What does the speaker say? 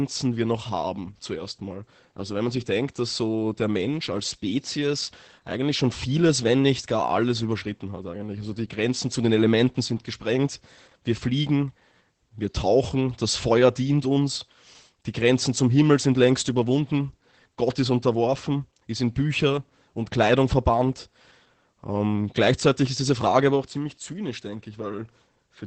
Grenzen wir noch haben, zuerst mal. Also wenn man sich denkt, dass so der Mensch als Spezies eigentlich schon vieles, wenn nicht gar alles überschritten hat eigentlich. Also die Grenzen zu den Elementen sind gesprengt, wir fliegen, wir tauchen, das Feuer dient uns, die Grenzen zum Himmel sind längst überwunden, Gott ist unterworfen, ist in Bücher und Kleidung verbannt. Ähm, gleichzeitig ist diese Frage aber auch ziemlich zynisch, denke ich, weil für